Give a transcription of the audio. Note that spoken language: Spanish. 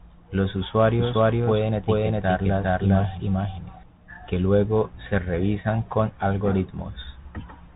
Los usuarios pueden etiquetar las imágenes, que luego se revisan con algoritmos.